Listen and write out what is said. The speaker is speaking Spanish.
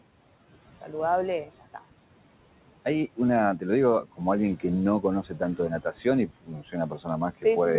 saludable, ya está. Hay una, te lo digo como alguien que no conoce tanto de natación y soy una persona más que puede